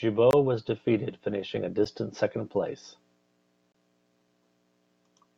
Gibeault was defeated finishing a distant second place.